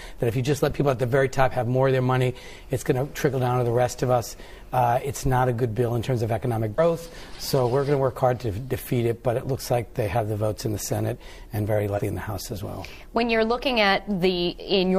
that if you just let people at the very top have more of their money, it's going to trickle down to the rest of us. Uh, it's not a good bill in terms of economic growth, so we're going to work hard to defeat it, but it looks like they have the votes in the Senate and very likely in the House as well. When you're looking at the, in